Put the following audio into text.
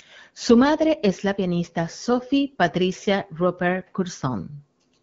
Su madre es la pianista Sophie Patricia Roper-Curzon.